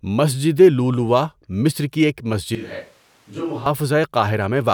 مسجدِ لُؤلُؤَہ مصر کی ایک مسجد ہے جو محافظۂ قاہرہ میں